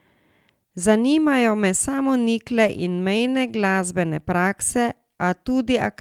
Zanimajo me samonikle in mejne glasbene prakse, a tudi